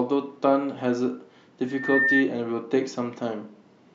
although Tan has difficulty and will take some time